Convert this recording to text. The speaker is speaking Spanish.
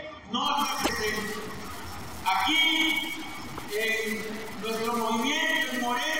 nos representa. Aquí, en nuestro movimiento en